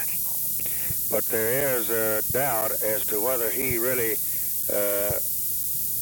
nationals. But there is a doubt as to whether he really uh,